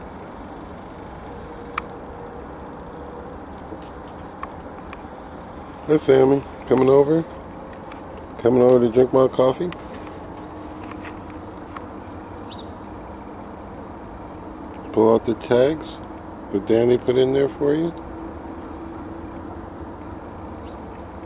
Hey, Sammy. Coming over? Coming over to drink my coffee? Pull out the tags that Danny put in there for you.